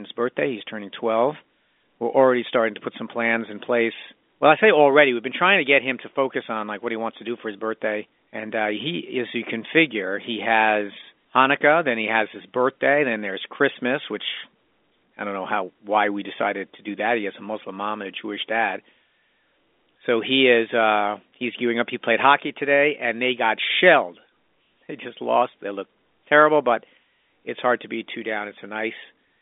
birthday. He's turning 12. We're already starting to put some plans in place. Well, I say already. We've been trying to get him to focus on like what he wants to do for his birthday, and uh, he, as you can figure, he has Hanukkah, then he has his birthday, then there's Christmas, which I don't know how why we decided to do that. He has a Muslim mom and a Jewish dad, so he is uh, he's gearing up. He played hockey today, and they got shelled. They just lost. They look terrible, but it's hard to be too down. It's a nice